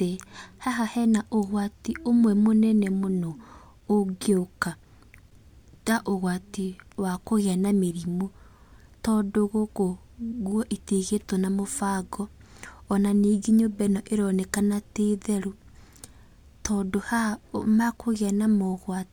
haha hena ũgwati ũmwe mũnene mũno ũngĩũka, ta ũgwati wa kũgĩa na mĩrimũ, tondũ gũkũ nguo itigĩtwo na mũbango, ona ningĩ nyũmba ĩno ĩronekena ti theru, tondũ haha mekũgĩa na mogwati